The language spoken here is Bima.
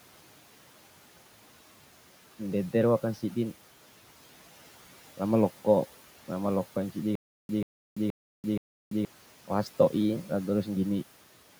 ndede rau aka sidin, lama loko, lama loko ama sidi oha satoi lao dolu sanggini.